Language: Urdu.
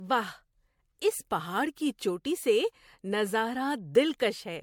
واہ! اس پہاڑ کی چوٹی سے نظارہ دلکش ہے!